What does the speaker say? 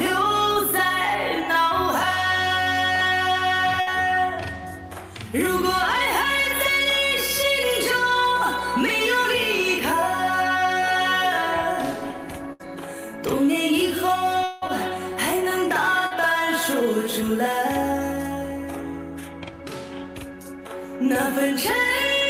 如果爱还在你心中没有离开，多年以后还能大胆说出来，那份沉